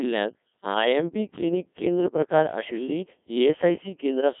जिल्ल्यांत IMP clinic केंद्र प्रकार आशिल्लीं ईएसआयसी केंद्रां